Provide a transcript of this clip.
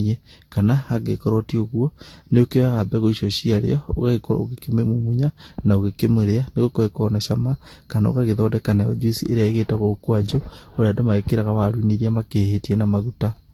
Kana angĩgĩkorwo ti ũguo nĩ ũkĩoyaga mbegũ icio ciaguo ũgagĩkorwo ũgĩkĩmĩmumunya na ũgĩkĩmĩrĩa nĩ gũkorwo ikoragwo na cama. Kana ũgagĩthondeka nayo njuici ĩrĩa ĩgĩtagwo mkwanjũ ĩrĩa andũ mekagĩra waru-inĩ iria makihĩhĩtie na maguta.